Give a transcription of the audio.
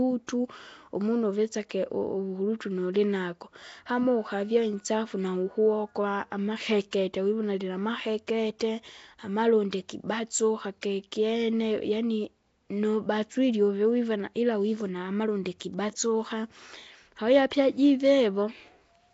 umunu vitseke u- uvukurutu nulinago, kama ukavie inchafu na ukuhokwa, amakekete vivona alinahekete, amalundi kibatsuka, kikyene yaani nubaswili uvi wivona ila wivona amalundi kibatsuka. Kawia pia jivevo,